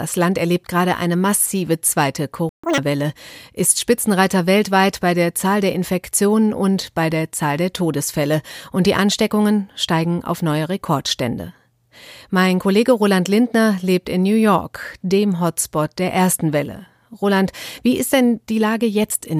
Das Land erlebt gerade eine massive zweite Corona-Welle, ist Spitzenreiter weltweit bei der Zahl der Infektionen und bei der Zahl der Todesfälle, und die Ansteckungen steigen auf neue Rekordstände. Mein Kollege Roland Lindner lebt in New York, dem Hotspot der ersten Welle. Roland, wie ist denn die Lage jetzt in